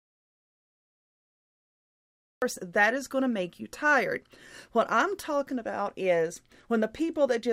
course, that is going to make you tired. What I'm talking about is when the people that